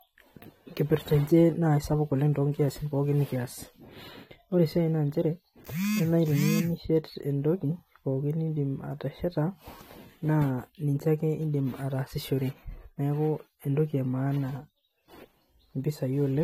enkipirta enche naa isapuk oleng tonkiasin nikiyas ore sii ae nanchere ore naai teniyieu nishet entoki pookin nindim atesheta naa ninche ake indim ataasishore neaku entoki e maana impisai oleng